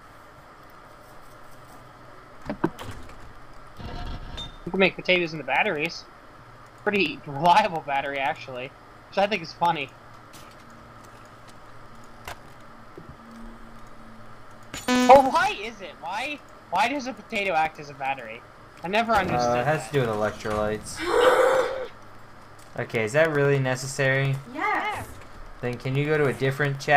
You can make potatoes into batteries. Pretty reliable battery, actually, which I think is funny. Oh, why is it? Why? Why does a potato act as a battery? I never understood. Uh, it has to do with electrolytes. okay, is that really necessary? Yes. Then can you go to a different chat